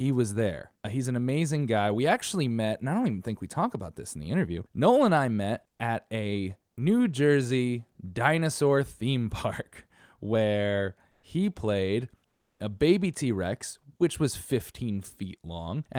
he was there. Uh, he's an amazing guy. We actually met, and I don't even think we talk about this in the interview. Noel and I met at a New Jersey dinosaur theme park where he played a baby T Rex, which was 15 feet long,